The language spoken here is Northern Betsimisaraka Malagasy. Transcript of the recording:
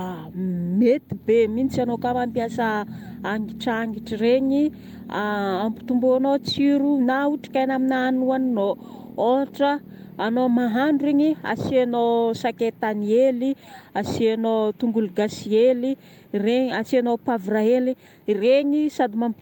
Mety be mihitsy ano koa mampiasa hangitrangitry regny, hampitombanao tsiro na otrikaina amina hanigny hohanignao. Ôhatra, ano mahandro igny, asiagnao sakaitany hely, asiagnao tongolo gasy hely. Regny- asiagnao poivre hely. Iregny sady